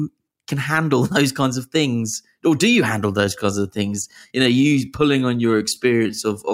can handle those kinds of things, or do you handle those kinds of things? You know, you pulling on your experience of